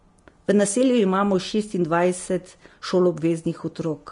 V naselju imamo šestindvajset šoloobveznih otrok.